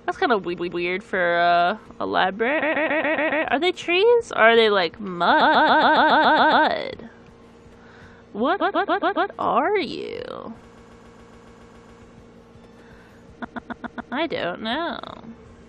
That's kind of weird for uh, a library. Are they trees? Or are they like mud? What are you? I don't know.